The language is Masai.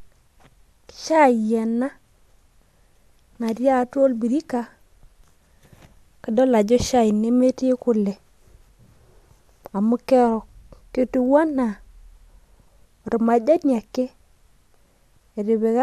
shai ena natii atua orbirika naa metii kule amu kerok ormajani ake